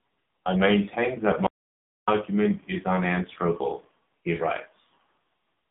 "I maintain that argument is unanswerable", he writes.